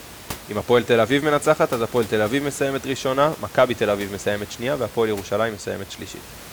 אם הפועל תל אביב מנצחת, אז הפועל תל אביב מסיימת ראשונה, מכבי תל אביב מסיימת שנייה והפועל ירושלים מסיימת שלישית.